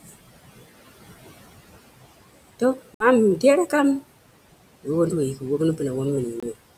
To mamu dera kan woi wunduwoi yikiu woi min bina wom mɨn yimaiu.